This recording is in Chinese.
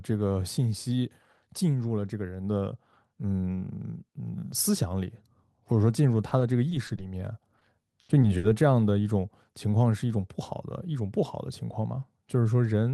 这个信息进入了这个人的嗯嗯思想里，或者说进入他的这个意识里面。就你觉得这样的一种情况是一种不好的一种不好的情况吗？就是说人